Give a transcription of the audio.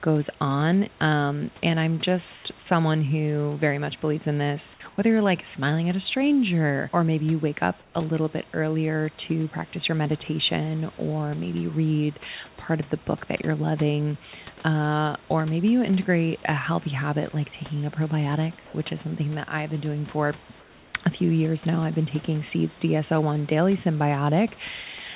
goes on. Um, and I'm just someone who very much believes in this, whether you're like smiling at a stranger, or maybe you wake up a little bit earlier to practice your meditation, or maybe read part of the book that you're loving, uh, or maybe you integrate a healthy habit like taking a probiotic, which is something that I've been doing for a few years now, I've been taking Seeds DS-01 Daily Synbiotic,